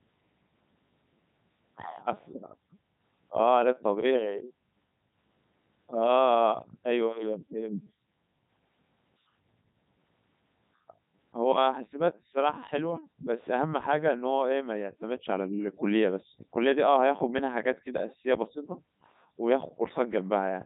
أصل اه علاج طبيعي اه ايوه ايوه فهمت هو حاسبات الصراحه حلوه بس اهم حاجه ان هو ايه ما يعتمدش على الكليه بس الكليه دي اه هياخد منها حاجات كده اساسيه بسيطه وياخد كورسات جنبها يعني